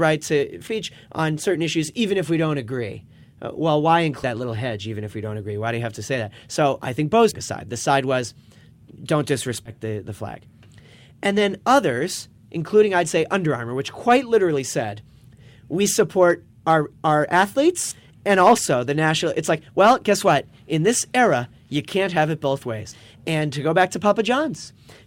right to free speech on certain issues, even if we don't agree. Uh, well, why include that little hedge, even if we don't agree? Why do you have to say that? So I think Bose a side. The side was, Don't disrespect the, the flag. And then others including, I'd say, Under Armour, which quite literally said, we support our, our athletes and also the national. It's like, well, guess what? In this era, you can't have it both ways. And to go back to Papa John's,